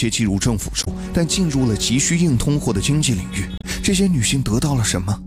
接计入政府收入，但进入了急需硬通货的经济领域。这些女性得到了什么？